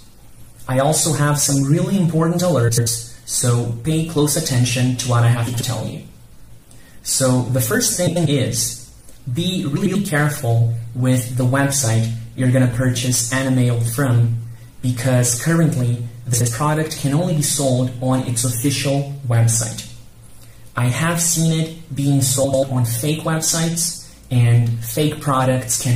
I also have some really important alerts, so pay close attention to what I have to tell you. So, the first thing is be really careful with the website you're going to purchase Animale from because currently this product can only be sold on its official website. I have seen it being sold on fake websites, and fake products can